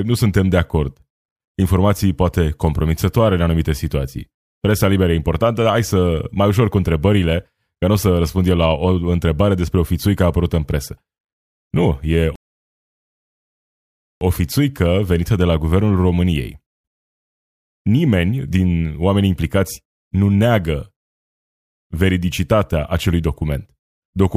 nu suntem de acord informații poate compromițătoare în anumite situații. Presa liberă e importantă, hai să mai ușor cu întrebările, că nu o să răspund eu la o întrebare despre o fițuică apărută în presă. Nu, e o fițuică venită de la Guvernul României. Nimeni din oamenii implicați nu neagă veridicitatea acelui document.